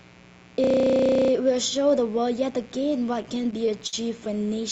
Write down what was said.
IT will show the world yet again what can be achieved when